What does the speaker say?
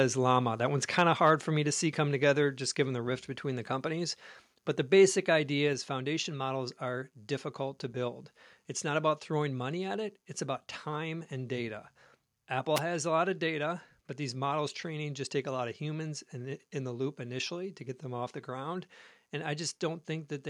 Llama. That one's kind of hard for me to see come together just given the rift between the companies. But the basic idea is foundation models are difficult to build. It's not about throwing money at it, it's about time and data. Apple has a lot of data, but these models training just take a lot of humans in the, in the loop initially to get them off the ground. And I just don't think that